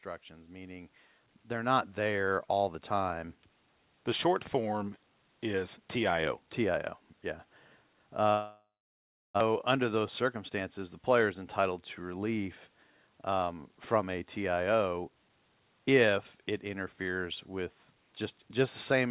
obstructions, meaning they're not there all the time. The short form is TIO. TIO, yeah. Um, so under those circumstances, the player is entitled to relief um, from a TIO if it interferes with just just the same